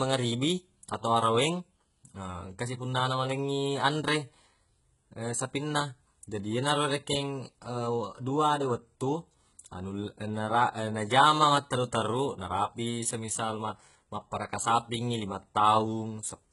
megeribi atau araweng na engka si punnana malengngi anre sapinna jadi yenaro rekeng dua de wettu anu- nara- najama matterru-terru narapi semisal ma- mapparaka sapingnge limattaung seppulo